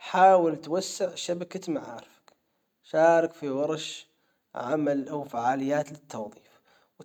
حاول توسع شبكة معارفك شارك في ورش عمل او فعاليات للتوظيف